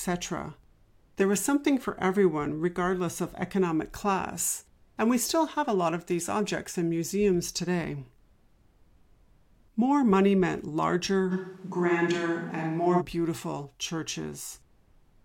etc. There was something for everyone, regardless of economic class, and we still have a lot of these objects in museums today. More money meant larger, grander, and more beautiful churches.